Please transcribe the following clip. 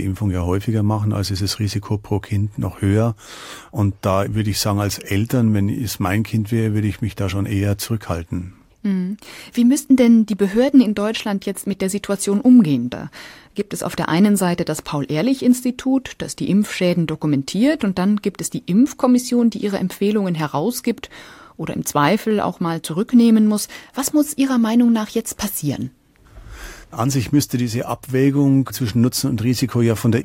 Impfung ja häufiger machen, also ist das Risiko pro Kind noch höher. Und da würde ich sagen, als Eltern, wenn es mein Kind wäre, würde ich mich da schon eher zurückhalten. Hm. Wie müssten denn die Behörden in Deutschland jetzt mit der Situation umgehen? Da gibt es auf der einen Seite das Paul-Ehrlich-Institut, das die Impfschäden dokumentiert, und dann gibt es die Impfkommission, die ihre Empfehlungen herausgibt oder im Zweifel auch mal zurücknehmen muss. Was muss Ihrer Meinung nach jetzt passieren? An sich müsste diese Abwägung zwischen Nutzen und Risiko ja von der